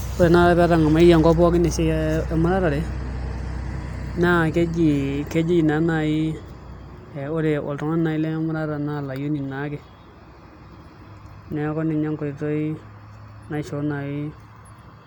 Ore tenakata petangamaitie enkop pookin esiae ee emuratare naa kejia kejia naa naai aa ore oltungani nai lemurata naa olayioni naake neeku ninye enkoitoi naishoo nai